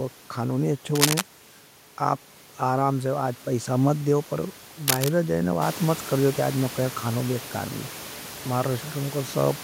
तमारे साथ उनको सब